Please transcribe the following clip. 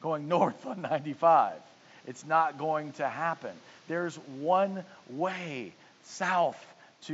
going north on 95. It's not going to happen. There's one way south